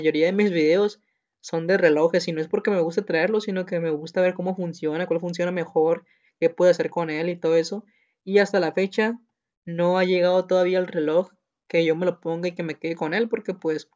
mayoría de mis videos son de relojes y no es porque me gusta traerlos, sino que me gusta ver cómo funciona, cuál funciona mejor, qué puedo hacer con él y todo eso. Y hasta la fecha no ha llegado todavía el reloj que yo me lo ponga y que me quede con él porque pues